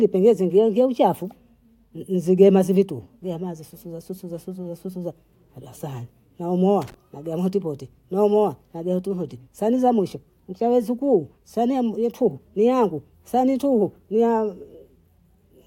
pengine zingiengie uchafu, nizigemazi vituhu, iya mazi susuza susuza susuza, napewa sahani, naomoa nagala hotipoti, naomoa nagawa tu hoti, sahani za mwisho, ncha wazukuu, sahani yamwetuhu niwangu, sahani tuhu ni